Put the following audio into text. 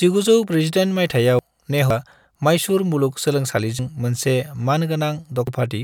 1948 माइथायाव, नेहरूआ माइसूर मुलुग सोलोंसालिजों मोनसे मान गोनां उपाधि